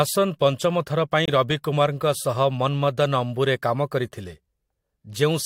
ହାସନ୍ ପଞ୍ଚମ ଥର ପାଇଁ ରବିକୁମାରଙ୍କ ସହ 'ମନମଦନ ଅମ୍ବୁ'ରେ କାମ କରିଥିଲେ, ଯେଉଁ